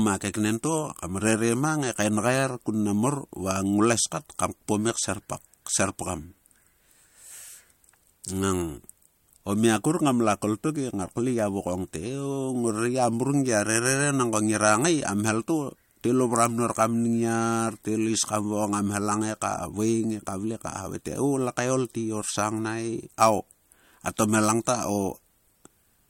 a keknen to kam rere mang he kaengaer kun mnam mor va nglues kat kam kpom he kserpgam. Ngang o mia akuruk ngam la kol to ke ngoir kle gia vokong te o-ngore gia mrung gia re re re nangko ngera ngae, a mhel to telo vrua mnor kam nngiar te lo is kam vokong a mhelang he ka vaeng eka vle ka te o-lakae ol te, orsang na he aoo-aito mhel langta o.